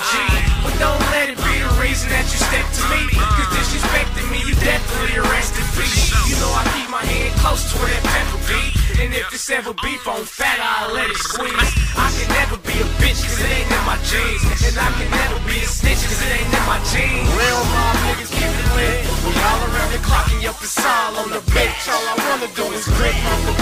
G. But don't let it be the reason that you step to me, cause disrespecting me, you definitely arrested me. You know I keep my head close to where that pepper be. And if it's ever beef on fat, I'll let it squeeze. I can never be a bitch, cause it ain't in my genes. And I can never be a snitch, cause it ain't in my genes. Real mob niggas keep it lit. We all around the clock and your facade on the bitch. All I wanna do is grip off the